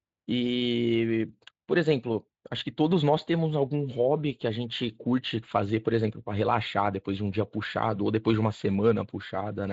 E, por exemplo, acho que todos nós temos algum hobby que a gente curte fazer, por exemplo, para relaxar depois de um dia puxado ou depois de uma semana puxada,